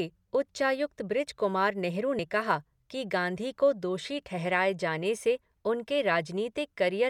के उच्चायुक्त बृजकुमार नेहरू ने कहा कि गाँधी को दोषी ठहराए जाने से उनके राजनीतिक करियर